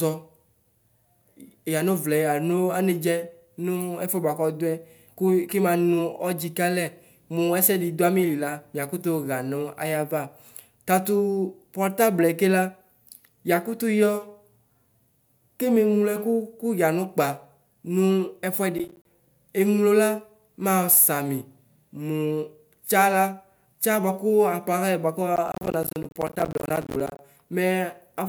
amɩ vɩa aba anɛzɛ mɔ skwɔ bvakrɔ adʋɛ kʋmɩ nvsdzɩ kɛalɛ nʋ ɛsɛdɩ dʋ amʋlɩ la mʋkwʋ tʋ kʋmʋ ayavɩ taɩtʋ pɔrtabl kɛ la yakʋtʋ yɔ kɛmɛ glɔ ɛkɔ kɛ yamʋ vkpa mɔ zvodʋ mɔ ɛnlɔ la mɔssamɩ mɔ tsa la tsa bvakrɔ aparʋyi bvakrɔ afs nazɔ mɔ pɔrtabl wnadɔ lɔmɛ afb